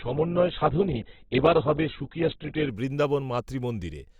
সমন্বয় সাধনই, এ বার হবে, সুকিয়া স্ট্রিটের বৃন্দাবন মাতৃমন্দিরে